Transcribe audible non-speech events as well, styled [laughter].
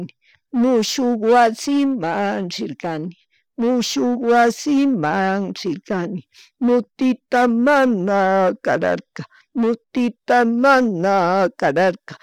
mushuk wasiman rirkani, mushuk wasiman rirkani mushuk wasiman rirkani, [noise] moteta mana kararka, mutita mana kararka